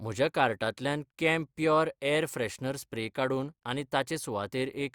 म्हज्या कार्टांतल्यान Camphure air freshener spray काडून आनी ताचे सुवातेर एक.